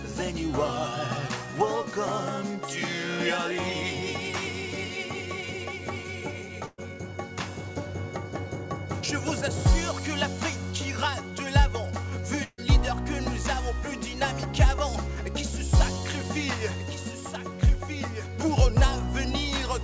Then you are welcome to your league. Je vous assure que l'Afrique ira de l'avant, vu les leaders que nous avons plus dynamiques.